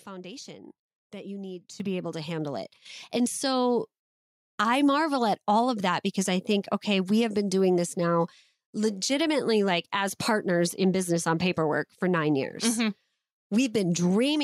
foundation that you need to be able to handle it. And so I marvel at all of that because I think, okay, we have been doing this now legitimately like as partners in business on paperwork for nine years. Mm-hmm. We've been dreaming